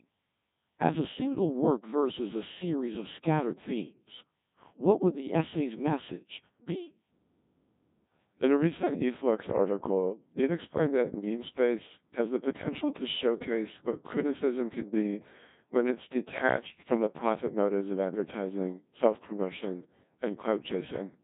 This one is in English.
as a single work versus a series of scattered themes, what would the essay's message be? In a recent eFlux article, you've explained that meme space has the potential to showcase what criticism could be when it's detached from the profit motives of advertising, self promotion, and clout chasing.